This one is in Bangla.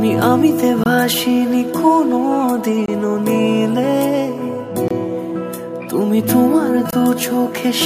আমি আমিতে ভাসিনি কোনো দিনও নিলে তুমি তোমার দু চোখে